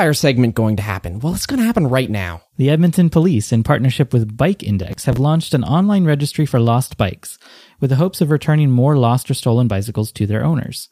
segment going to happen? Well, it's going to happen right now. The Edmonton Police, in partnership with Bike Index, have launched an online registry for lost bikes with the hopes of returning more lost or stolen bicycles to their owners.